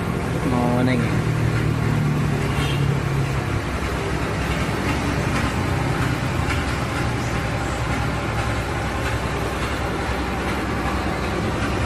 mau